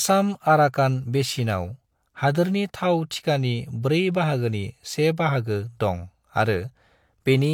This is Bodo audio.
आसाम-आराकान बेसिनाव हादोरनि थाव थिखानि ब्रै बाहागोनि से बाहागो दं आरो बेनि